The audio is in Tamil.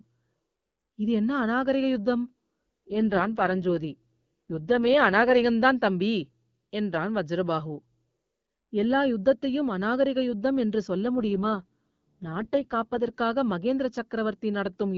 இது என்ன அநாகரிக யுத்தம் என்றான் பரஞ்சோதி யுத்தமே அநாகரிகம்தான் தம்பி என்றான் வஜ்ரபாஹு எல்லா யுத்தத்தையும் அநாகரிக யுத்தம் என்று சொல்ல முடியுமா நாட்டை காப்பதற்காக மகேந்திர சக்கரவர்த்தி நடத்தும்